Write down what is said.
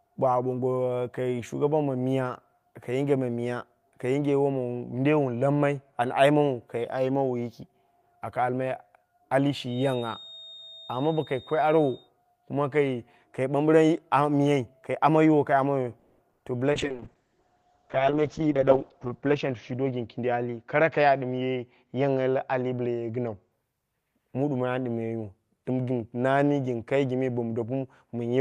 Ba a ɓongo kai shugaba ma miya, ka yinge ma miya, ka yinge wom mindei wun lammai an ai mamu, kai aimawu yiki. Aka almai ali shi yangha, amma bo kai koi arwo, kuma kai ɓambiram yi miyai. Kai ame yiwo, kai ame yiwo, to bla shang ni, kai almai ki ɗaɗau, to bla shangni shi do gin kindi ali. Kara kai aka ɗim yangha la'ali bla ye ginau. Mu ɗumoi and ɗimmaiyu, dum gin nani gin kai gin me bo mu dapemu bomu ye